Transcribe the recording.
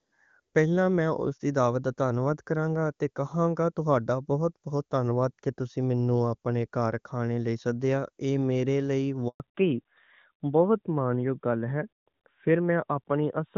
پہلا میں اُس دی دعوت تنّواد کرانگا تے کہانگا توہاڈا بہت بہت تنّواد کے تُسی مینوں اپنے کارخانے لئی سدیا۔